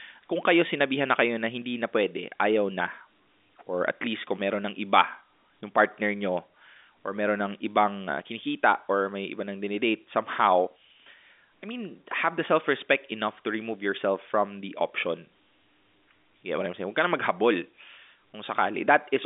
kung kayo sinabihan na kayo na hindi na pwede, ayaw na. Or at least kung meron ng iba, yung partner nyo, or meron ng ibang uh, kinikita, or may iba ng dinidate, somehow, I mean, have the self-respect enough to remove yourself from the option. Yeah, what I'm saying? Huwag ka na maghabol kung sakali. That is